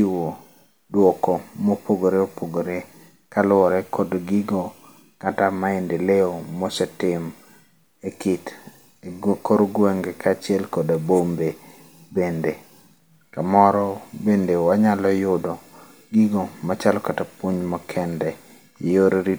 chiwo duoko ma opogore opgore kaluore kod gigo kata maendeleo ma osetim e kit, e kor gwenge kachiel kod bombe bende samoro bende wanyalo yudo gigo machal kata puonj makende e yor